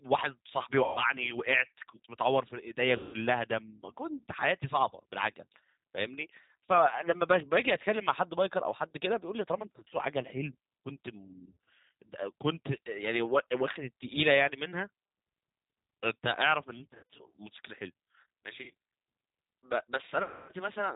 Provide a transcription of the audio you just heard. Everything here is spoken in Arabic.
واحد صاحبي وقعني وقعت كنت متعور في ايديا كلها دم كنت حياتي صعبه بالعجل فاهمني فلما باجي باجي اتكلم مع حد بايكر او حد كده بيقول لي طالما انت بتسوق عجل حلو كنت د- كنت يعني وا- واخد التقيله يعني منها انت اعرف ان انت هتسوق موتوسيكل حلو ماشي ب- بس انا مثلا